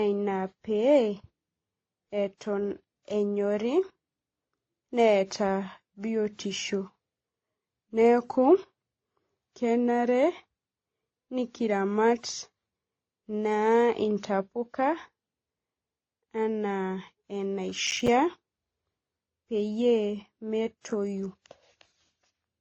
ina peton enyori neeta biotisho neaku kebare nikiramat intapuka pemetoyu.